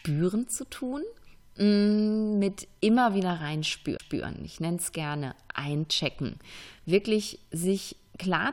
Spüren zu tun, mm, mit immer wieder reinspüren. Ich nenne es gerne einchecken. Wirklich sich klar